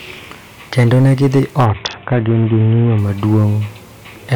Kendo ne gidhi ot ka gin gi ng�iyo maduong� e